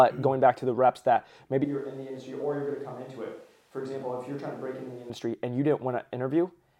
mm-hmm. going back to the reps that maybe you're in the industry or you're going to come into it. For example, if you're trying to break into the industry and you didn't want to interview,